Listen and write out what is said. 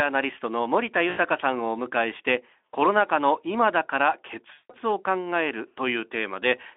ャーナリストの森田豊さんをお迎えしてコロナ禍の今だから血圧を考えるというテーマで